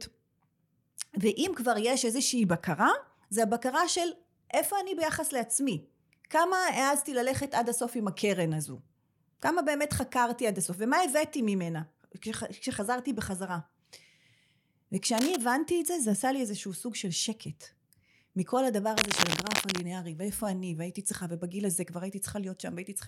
ואם כבר יש איזושהי בקרה, זה הבקרה של איפה אני ביחס לעצמי. כמה העזתי ללכת עד הסוף עם הקרן הזו? כמה באמת חקרתי עד הסוף? ומה הבאתי ממנה כשח, כשחזרתי בחזרה? וכשאני הבנתי את זה, זה עשה לי איזשהו סוג של שקט. מכל הדבר הזה של הגרף הליניארי, ואיפה אני, והייתי צריכה, ובגיל הזה כבר הייתי צריכה להיות שם, והייתי צריכה